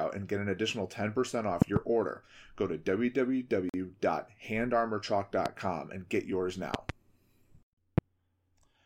and get an additional 10% off your order. Go to www.handarmorchalk.com and get yours now.